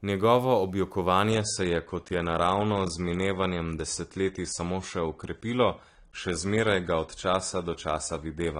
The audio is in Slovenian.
Njegovo objokovanje se je, kot je naravno, z minevanjem desetletij samo še okrepilo, še zmeraj ga od časa do časa videvam.